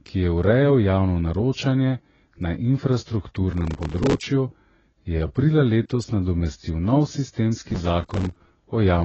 ki je urejal javno naročanje na infrastrukturnem področju, je aprila letos nadomestil nov sistemski zakon o